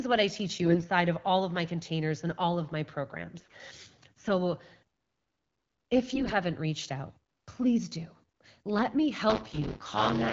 is what I teach you inside of all of my containers and all of my programs. So if you haven't reached out, please do. Let me help you calm that